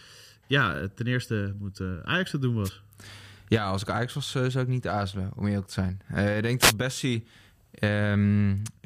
Ja, ten eerste moet Ajax dat doen was. Ja, als ik Ajax was, zou ik niet aarzelen, om eerlijk te zijn. ik denk dat Bessie ehm,